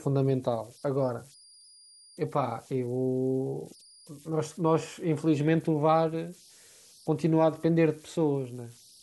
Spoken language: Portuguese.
fundamental. Agora, Epá, eu... Nós, nós, infelizmente, o VAR continua a depender de pessoas, né?